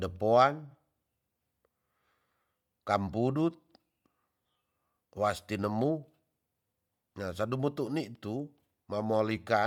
kedepoan kampudut was tinemu nyasa debutu nitu mamoli kaan